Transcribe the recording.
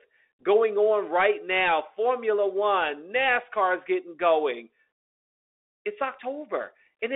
going on right now. Formula One, NASCAR is getting going. It's October and